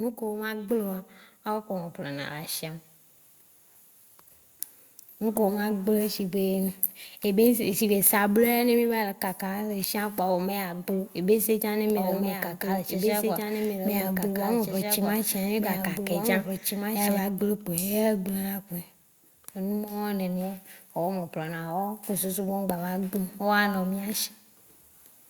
Nu ke wo ma gbleoa wa wo kpo me ƒle na le ashi me. Ŋke ma gle shigbe ebes shigbe sabulɛ, n mí va le kakao le shiã kpɔa o me ya gbleo. Ebese tsã n mí n mi nɔ le kaka ele shiã shiã kpɔa me ya gbleo, vɔa ne me ƒle tsimatsi ne gba kakɛ tsã eya va gble kpoe, eya gble na kpoe. Enu maoa nenea me ƒle nao kple susu be ŋgba va gbleo wa nɔ mía shí.